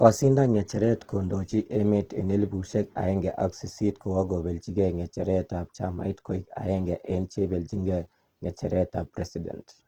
kosindan nyecheret kondochi emet en elipusiek aeng ak sisiit kowa kopelchigee nyecheret ap chamait koek akenge en che ipeljingee nyecheret ap presiden